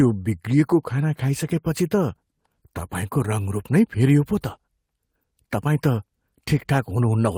त्यो बिग्रिएको खाना खाइसकेपछि त तपाईँको रङ्गरूप नै फेरियो पो त! तपाईँ त ठिकठाक हुनुहुन्न